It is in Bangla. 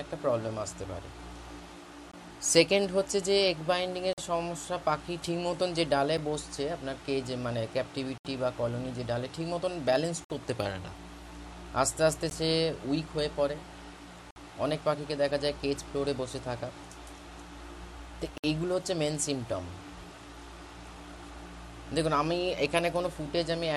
একটা প্রবলেম আসতে পারে সেকেন্ড হচ্ছে যে এগ বাইন্ডিংয়ের সমস্যা পাখি ঠিক মতন যে ডালে বসছে আপনার যে মানে ক্যাপটিভিটি বা কলোনি যে ডালে ঠিক মতন ব্যালেন্স করতে পারে না আস্তে আস্তে সে উইক হয়ে পড়ে অনেক পাখিকে দেখা যায় কেজ ফ্লোরে বসে থাকা তো এইগুলো হচ্ছে মেন সিমটম দেখুন আমি এখানে কোনো ফুটেজ আমি